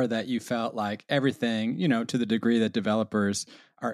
that you felt like everything, you know, to the degree that developers are